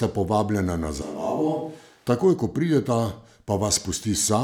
sta povabljena na zabavo, takoj ko prideta, pa vas pusti